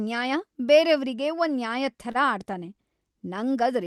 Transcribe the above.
ನ್ಯಾಯ ಬೇರೇವ್ರಿಗೇ ಒಂದ್‌ ನ್ಯಾಯದ್‌ ಥರ ಆಡ್ತಾನೆ, ನಂಗ್‌ ಅದ್‌